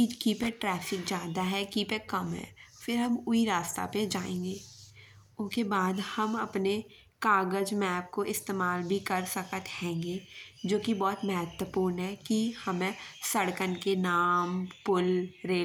किपे ट्रैफिक ज्यादा है किपे कम है। फिर हम उई रास्ता पे जाएंगे। उके बाद हम कागज मैप को इस्तेमाल भी कर सकत हेंगे। जो कि बहुत महत्वपूर्ण है कि हामें सड़कों के नाम पुल